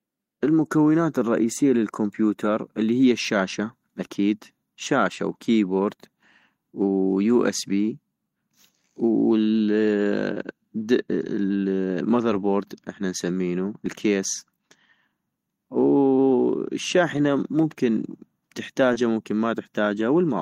المكونات الرئيسية للكمبيوتر الي هي الشاشة اكيد شاشة وكيبورد ويو اس بي والدأ- المذربورد احنا نسمينو الكيس ، ووالشاحنة ممكن تحتاجا ممكن ما تحتاجا والماوس